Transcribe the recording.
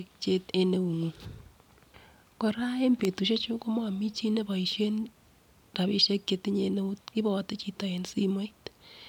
en eunguny. Kora en betushek chuu komomii chii neboishen rabishek chetinye en eut ipote chito en simoit,